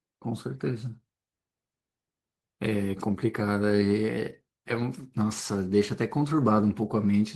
Com certeza. É complicada. É, é é um- nossa, deixa até conturbado um pouco a mente